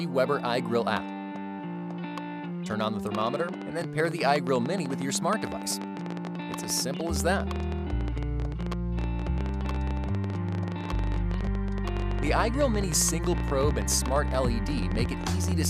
Weber iGrill app. Turn on the thermometer and then pair the iGrill Mini with your smart device. It's as simple as that. The iGrill Mini's single probe and smart LED make it easy to